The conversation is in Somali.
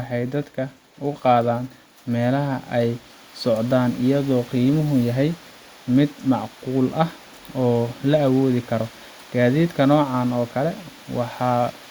waxay dadka u qaadaan meelaha ay u socdaan iyadoo qiimuhu yahay mid macquul ah oo la awoodi karo. Gaadiidka noocan oo kale ah wuxuu